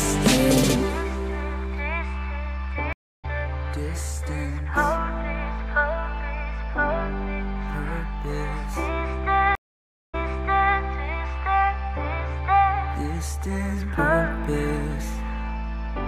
existence purpose.